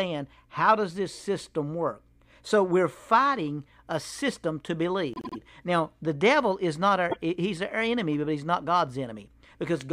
how does this system work? So we're fighting a system to believe. Now, the devil is not our he's our enemy, but he's not God's enemy because